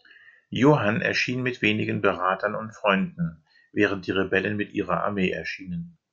Johann erschien mit wenigen Beratern und Freunden, während die Rebellen mit ihrer Armee erschienen.